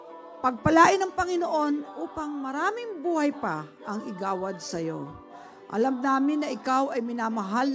pagpalain ng Panginoon upang maraming buhay pa ang igawad sa iyo. Alam namin na ikaw ay minamahal